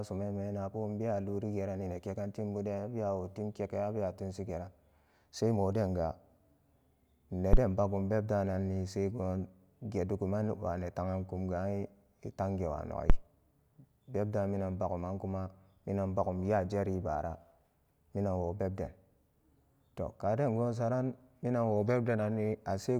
sumanme napo balurigerani nekegan timbuden abewawo timkegan abewa tunsigeran saimodenga neden bagum bebdananni sai go gedu guman ma neta'ankum ga an e tangewanogi bebdu minan baguman kuma minan bagum nyajeri bura minanwo beb'den to kade gosaran minanwo bebde nanni asego